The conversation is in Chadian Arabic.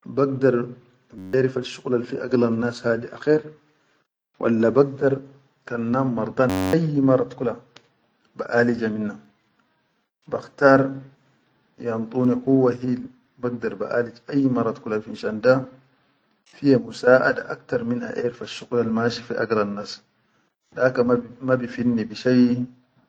bagdar baʼerifal shuqulal al fi agilan nas akher walla bagdar kan nam mardan ayyi marad kula, baʼalija minna bakhtar iyanduni kuwa hil bagdar baʼalij ayyi marat kula finshan da fiya musaʼada aktar min aʼerfal shuqulal mashi fi agilan nas da ka ma fid ni bi shai